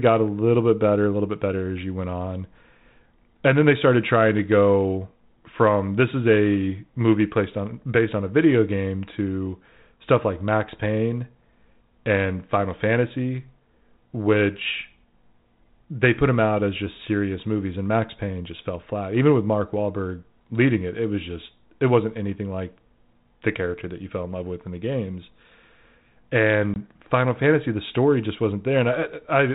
got a little bit better, a little bit better as you went on. And then they started trying to go from this is a movie placed on based on a video game to stuff like Max Payne and Final Fantasy, which they put them out as just serious movies, and Max Payne just fell flat. Even with Mark Wahlberg leading it, it was just it wasn't anything like the character that you fell in love with in the games. And Final Fantasy, the story just wasn't there. And I, I